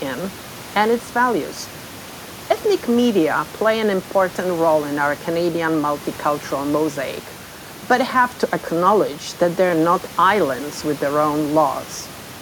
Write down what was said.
in and its values. Ethnic media play an important role in our Canadian multicultural mosaic, but have to acknowledge that they're not islands with their own laws.